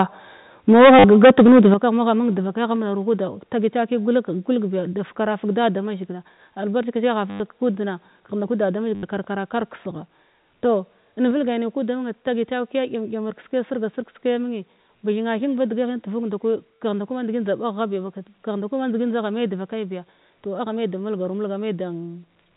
mau wa gat nud vakagh mugh mung devakaya agha mularu kuda devakaya agha malatu mung kuda tagi taki gula kagh fukara fug da da mazhigila albarkaci agha vulga kud na kegh nda wai da damazhigil karkara karfkesgha toh in vilgene kuda amunyi tagi dem-demir kiske sirga sirg kiskaya mun’i ba thenna then bad gaghintuvuk nda kwi kigh ndakwi bandgi ndza ɓaghghabi kigh nda kwi mandgi ndghaza me devakai biya toagha me di mulgaru mulg a me dan